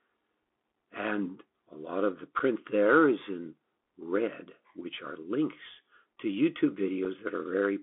and a lot of the print there is in red, which are links to YouTube videos that are very